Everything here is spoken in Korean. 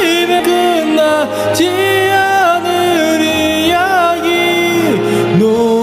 끝나지 않을 이야기 너